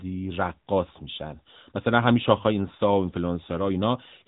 رقاص میشن مثلا همین این اینسا و اینفلوئنسرها اینا